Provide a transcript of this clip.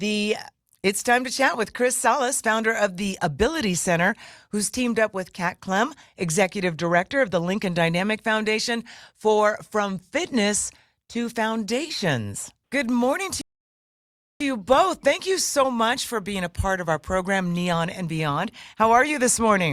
The it's time to chat with Chris Salas, founder of the Ability Center, who's teamed up with Kat Clem, executive director of the Lincoln Dynamic Foundation, for From Fitness to Foundations. Good morning to you both. Thank you so much for being a part of our program, Neon and Beyond. How are you this morning?